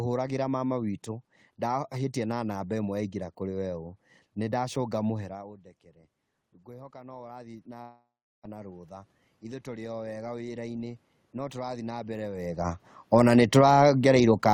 Nguhũragĩra mama witũ, ndahĩtia na namba ĩmwe ya ingĩra kũrĩwe ũ, nĩndacunga mũhera ũndekere. Ngwĩhoka no ũrathi na rũtha. Ithuĩ tũrĩ o wega wĩrainĩ, no tũrathiĩ na mbere wega. Ona nĩtũrongereirwo kandarathi